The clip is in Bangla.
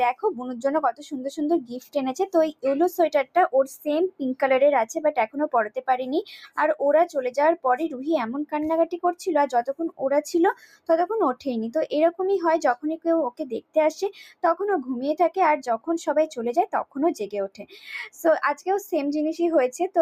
দেখো বুনুর জন্য কত সুন্দর সুন্দর গিফট এনেছে তো এই ইউলো সোয়েটারটা ওর সেম পিঙ্ক কালারের আছে বাট এখনও পরাতে পারিনি আর ওরা চলে যাওয়ার পরে রুহি এমন কান্নাকাটি করছিল আর যতক্ষণ ওরা ছিল ততক্ষণ ওঠেইনি তো এরকমই হয় যখনই কেউ ওকে দেখতে আসে তখন ও ঘুমিয়ে থাকে আর যখন সবাই চলে যায় তখনও জেগে ওঠে সো আজকেও সেম জিনিসই হয়েছে তো